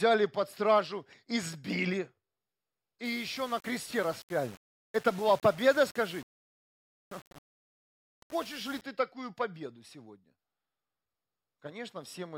взяли под стражу, избили и еще на кресте распяли. Это была победа, скажите? Хочешь ли ты такую победу сегодня? Конечно, все мы